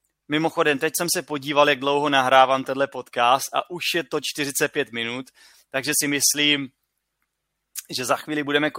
Mimochodem, teď jsem se podíval, jak dlouho nahrávám tenhle podcast a už je to 45 minut, takže si myslím, že za chvíli budeme